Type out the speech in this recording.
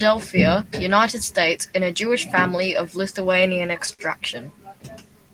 Philadelphia, United States, in a Jewish family of Lithuanian extraction.